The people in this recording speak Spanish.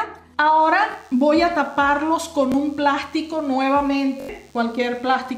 Ahora voy a taparlos con un plástico nuevamente. Cualquier plástico